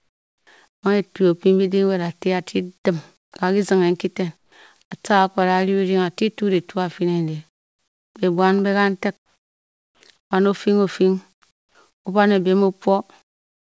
a-banghe pyi opyi bide nwed a-ti a-chi dim wa kizonghe nkiten a-tca akwu a-da rdi birding, a-chi tuu dituu a-fyi ne ndi bot buan mbe kantig wan o-fing o-fing o-bua ne biem o-pwo,